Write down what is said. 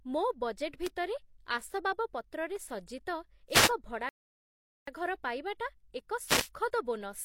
ମୋ ବଜେଟ୍ ଭିତରେ ଆସବାବପତ୍ରରେ ସଜ୍ଜିତ ଏକ ଭଡ଼ା ଘର ପାଇବାଟା ଏକ ସୁଖଦ ବୋନସ।